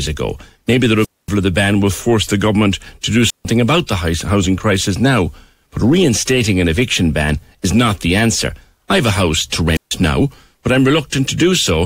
ago? Maybe the of the ban will force the government to do something about the housing crisis now. But reinstating an eviction ban is not the answer. I have a house to rent now, but I'm reluctant to do so